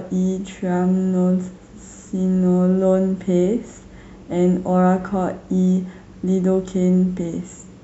E Triamcinolone Paste and Oracort E Lidocaine Paste